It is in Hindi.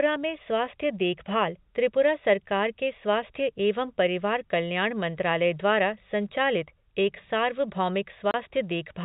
में स्वास्थ्य देखभाल त्रिपुरा सरकार के स्वास्थ्य एवं परिवार कल्याण मंत्रालय द्वारा संचालित एक सार्वभौमिक स्वास्थ्य देखभाल